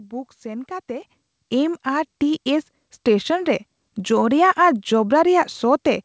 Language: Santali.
ᱵᱩᱠ ᱥᱮᱱ ᱠᱟᱛᱮ M R T S station ᱨᱮ ᱡᱚᱨᱭᱟ ᱟᱨ ᱡᱚᱵᱽᱨᱟ ᱨᱮᱭᱟᱜ ᱥᱚᱛᱮ